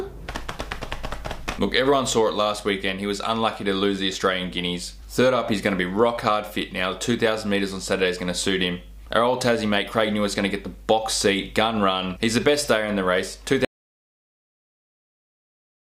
Look, everyone saw it last weekend. He was unlucky to lose the Australian Guineas. Third up, he's going to be rock hard fit now. 2,000 metres on Saturday is going to suit him. Our old Tassie mate Craig Newitt's going to get the box seat gun run. He's the best day in the race. 2,000 perfect